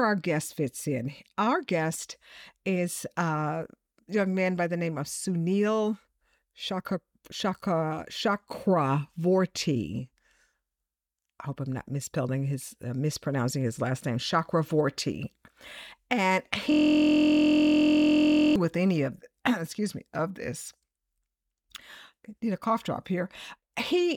our guest fits in. Our guest is a young man by the name of Sunil Shaka, Shaka, Chakravorty. I hope I'm not misspelling his, uh, mispronouncing his last name, Chakravorty. And he with any of, excuse me, of this. I need a cough drop here. He